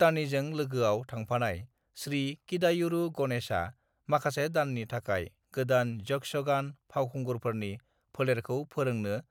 चित्तानीजों लोगोआव थांफानाय श्री किदायूरू गणेशआ माखासे दाननि थाखाय गोदान यक्षगान फावखुंगुरफोरनि फोलेरखौ फोरोंनो